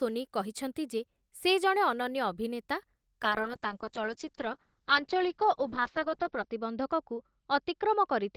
Sony କହିଛନ୍ତି ଯେ, ସେ ଜଣେ ଅନନ୍ୟ ଅଭିନେତା, କାରଣ ତାଙ୍କ ଚଳଚ୍ଚିତ୍ର ଆଞ୍ଚଳିକ ଓ ଭାଷାଗତ ପ୍ରତିବନ୍ଧକକୁ ଅତିକ୍ରମ